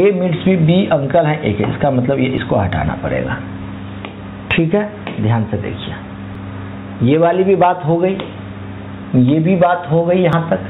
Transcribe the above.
ए meets भी B uncle हैं A के इसका मतलब ये इसको हटाना पड़ेगा ठीक है ध्यान से देखिए ये वाली भी बात हो गई ये भी बात हो गई यहाँ